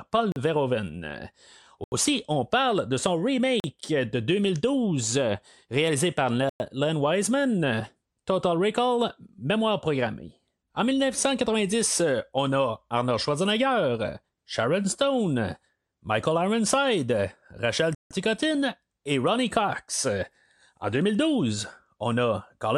Paul Verhoeven. Aussi, on parle de son remake de 2012, réalisé par Len Wiseman, Total Recall, Mémoire programmée. En 1990, on a Arnold Schwarzenegger, Sharon Stone, Michael Ironside, Rachel Ticotin et Ronnie Cox. En 2012, on a Colin